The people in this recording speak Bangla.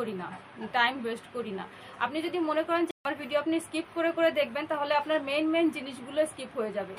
করি না টাইম ওয়েস্ট করি না আপনি যদি মনে করেন যে আমার ভিডিও আপনি স্কিপ করে করে দেখবেন তাহলে আপনার মেন মেন জিনিসগুলো স্কিপ হয়ে যাবে